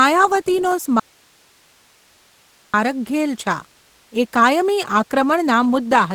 માયાવતીનો સ્મારક સ્મારકઘેલછા, એ કાયમી આક્રમણના મુદ્દા